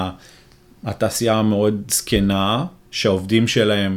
התעשייה המאוד זקנה, שהעובדים שלהם